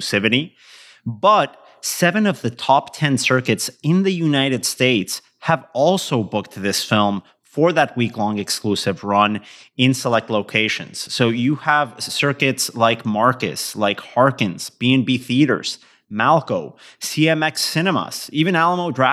exclusivity, but seven of the top 10 circuits in the United States have also booked this film for that week long exclusive run in select locations. So you have circuits like Marcus, like Harkins, B&B Theaters Malco, CMX Cinemas, even Alamo